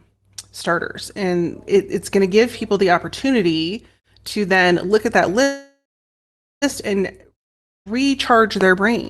starters. And it, it's going to give people the opportunity to then look at that list and recharge their brain